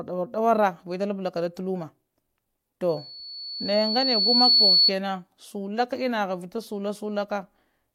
daura dauara vita lablaka dah luna toh nayagan ede gumak voss kenan sulaka inna ha vita sulasulaka